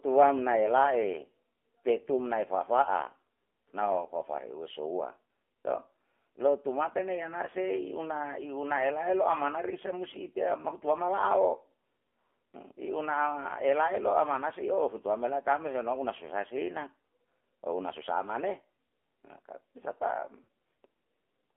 hutuan na elae te tun nai huwa wa'a nao fafae u wosohua loutu mate ne yana sei una i unae la'elo amanari isa musi tiyae amahu tua mala alo, um i una elaelo amansi yo hutuam mela tamel una susa seina? O una susa'a mane? Tau bisa tau.